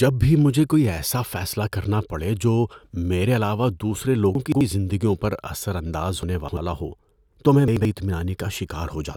بھی مجھے کوئی ایسا فیصلہ کرنا پڑے جو میرے علاوہ دوسرے لوگوں کی زندگیوں پر اثر انداز ہونے والا ہو تو میں بے اطمینانی کا شکار ہو